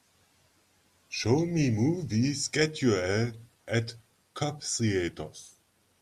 Show me movie schedule at Cobb Theatres